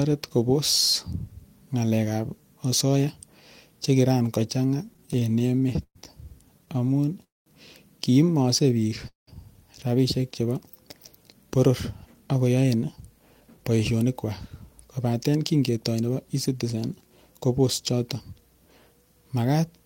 kobose ng'alekab osoya chekirankochang'a en emet amun kiimose biik rapishek chebo boror akoyoen boishonik kwak kobaten kingetoi nebo ecitizen kobos choton makat